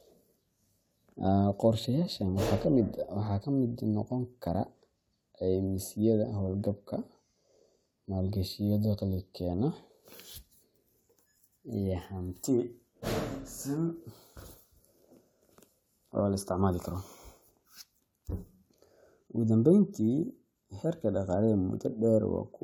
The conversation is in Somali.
Qorshayaashan waxaa ka mid noqon kara caymisyada howlgabka, maalgashiyo dakhli keena, iyo hanti kaydsan oo la isticmaali karo. Ugu dambeyntii, himilooyinka dhaqaale ee muddada dheer waa